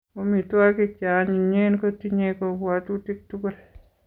Omituokik chionyinyen kutinyei kobwotutik tugul.